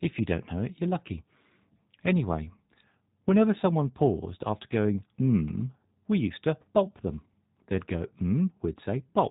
If you don't know it, you're lucky. Anyway, whenever someone paused after going mmm, we used to bop them. They'd go mmm, we'd say bop.